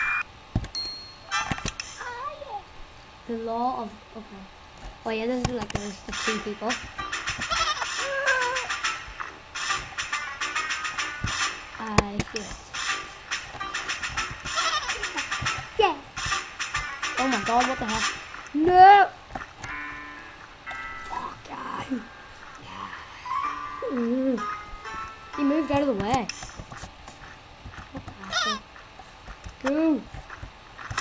The law of okay. Oh yeah, this is like there's the two people. I feel it. Yeah. Oh my god, what the heck? No. the way. Go. Ugh.